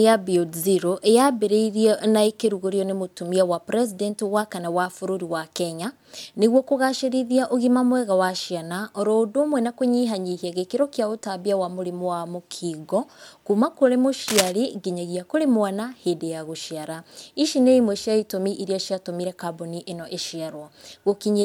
ya Beyond Zero yambĩrĩirio na ĩkĩrugũrio nĩ mũtumia wa president wa kana wa bũrũri wa Kenya, nĩguo kũgacĩrithia ũgima mwega wa ciana, oro ũndũ ũmwe na kũnyihanyihia gĩkĩro kĩa ũtambia wa mũrimũ wa mũkingo, kuma kũrĩ mũciari, nginyagia kũrĩ mwana, hĩndĩ ya gũciara, ĩci nĩ imwe cia itũmi iria ciatũmire kambuni ĩno ĩciarwo, gũkinyaria